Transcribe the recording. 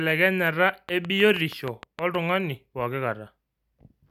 enkibelekenyata ebiotisho oltungani pookikata.